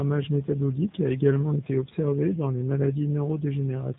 métabolique a également été observé dans les maladies neurodégénératives